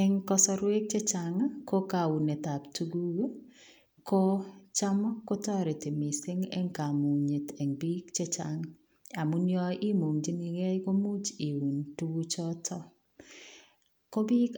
Eng kasarweek chechaang ii ko kauneet ab tuguuk ko chaam ko taretii missing en kamunyet en biik chechaang amuun imuungyinigei komuuch iuun tuguuk chotoon, ko biik